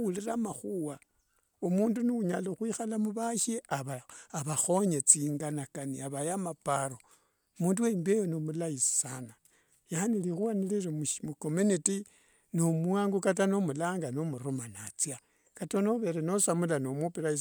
ouurira makhua omundu ni unyala khwikhala muvasie avakhonye thinganikani avaya maporo mundu wa imbia eyo nimulai sanaa yaani rihua niriri mcommunity nomuangu kata nomulanga nomuruma nathia kata novoere nosamula nomupira